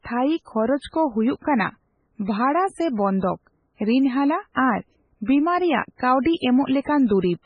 ᱛᱷᱟᱹᱭᱤ ᱠᱷᱚᱨᱚᱪᱠᱚ ᱦᱩᱭᱩᱜ ᱠᱟᱱᱟ ᱵᱷᱟᱲᱟ ᱥᱮ ᱵᱚᱱᱫᱷᱚᱠ, ᱨᱤᱱ ᱦᱟᱞᱟ ᱟᱨ ᱵᱤᱢᱟ ᱨᱮᱭᱟᱜ ᱠᱟᱹᱣᱰᱤᱮᱢᱚᱜ ᱞᱮᱠᱟᱱ ᱫᱩᱨᱤᱵ ᱾